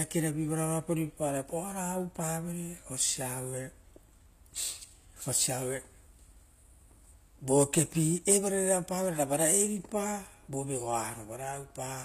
oeakeravi arao oa rapa mipaparuepa oara aupa osia aue vokepi eripa vo vegoaro, ara purapa